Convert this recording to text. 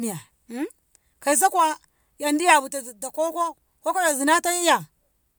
miya kauso kuwa andi 'yabu ta- ta- ta koko, koko 'yakzinato yoyiya